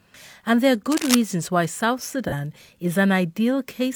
and there are good reasons why South Sudan is an ideal case